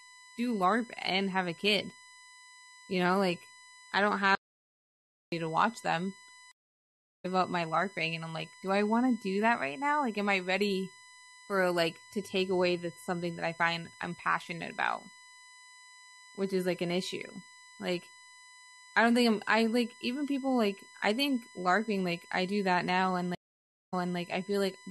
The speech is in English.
do LARP and have a kid? You know, like I don't have to watch them. give up my LARPing and I'm like, do I want to do that right now? Like, am I ready for like to take away the something that I find I'm passionate about, which is like an issue. Like, I don't think I'm I like even people like I think LARPing, like I do that now and like I feel like